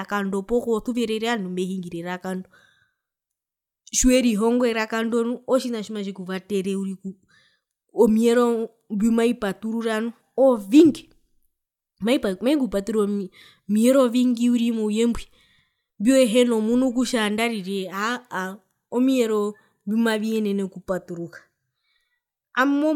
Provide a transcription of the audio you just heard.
erakando poo kosuverer ovandu mbehingira eraka ndo tjiwerihongo eraka ndo nu otjina tjima tji kuvatere uriri omiyero mbimavipaturura nu ovingi mai kupaturura omiyero ovingi uriri mouyembwi mbihena omunu kutja andarire aahaa omivero mbimaviyenene okupaturuka ami